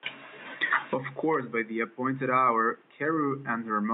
Of course by the appointed hour Carew and her money